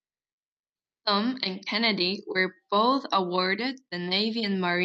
Thom and Kennedy were both awarded the Navy and Marine